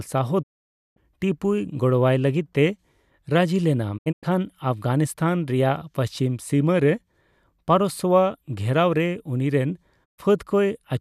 ᱥᱟᱦ ᱴᱤᱯᱩᱭ ᱜᱚᱲᱚᱣᱟᱭ ᱞᱟᱹᱜᱤᱛᱮ ᱨᱟᱹᱡᱤᱞᱮᱱᱟ, ᱢᱮᱱᱠᱷᱟᱱ ᱟᱯᱷᱜᱟᱱᱤᱥᱛᱟᱱ ᱨᱮᱭᱟᱜ ᱯᱟᱹᱪᱷᱤᱢ ᱥᱤᱢᱟᱹ ᱨᱮ ᱯᱟᱨᱚᱥᱥᱚᱣᱟᱜ ᱜᱷᱮᱨᱟᱣᱨᱮ ᱩᱱᱤᱨᱮᱱ ᱯᱷᱟᱹᱫ ᱠᱚᱭ